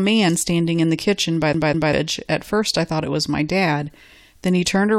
man standing in the kitchen by fridge. At first, I thought it was my dad. Then he turned